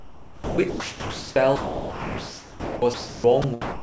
witch spell was wrong one